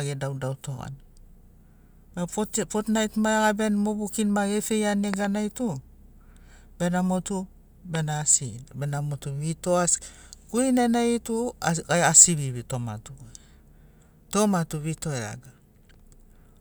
edaudau togani bena fotnait ma egabiani mo bukin ma efeiani neganai tu bena mo tu bena asigina bena mo tu vito asi guinenai tu gai asi gevitomato toma tu vito eragani